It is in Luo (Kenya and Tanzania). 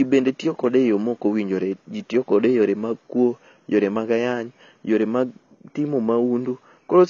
bende tiyo kode e yo mokowinjore. Ji tiyo kode e yore mag kuo, yore mag ayany, yore mag timo maundu. Koro